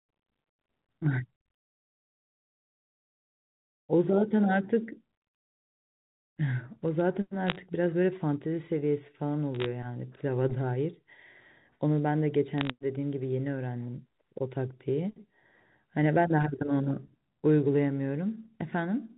O zaten artık O zaten artık biraz böyle fantezi seviyesi falan oluyor yani pilava dair. Onu ben de geçen dediğim gibi yeni öğrendim o taktiği. Hani ben de her zaman onu uygulayamıyorum. Efendim?